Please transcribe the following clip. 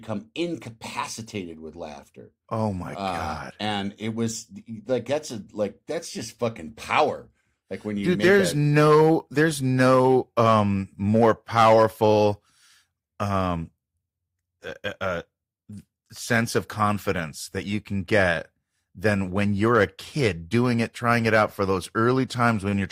become incapacitated with laughter. Oh my uh, god. And it was like that's a like that's just fucking power. Like when you Dude, there's a- no there's no um more powerful um a, a sense of confidence that you can get than when you're a kid doing it, trying it out for those early times when you're